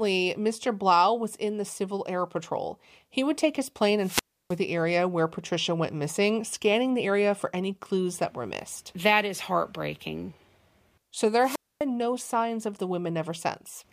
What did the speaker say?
Mr. Blough was in the Civil Air Patrol. He would take his plane the area where Patricia went missing, scanning the area for any clues that were missed. That is heartbreaking. So there been no signs of the women ever since.